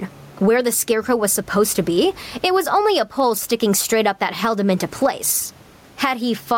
Where the scarecrow was supposed to be, it was only a pole sticking straight up that held him into place. Had he